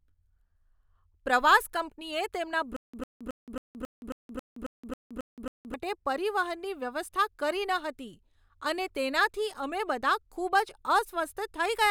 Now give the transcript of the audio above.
પ્રવાસ કંપનીએ તેમના માટે પરિવહનની વ્યવસ્થા કરી ન હતી અને તેનાથી અમે બધા ખૂબ જ અસ્વસ્થ થઈ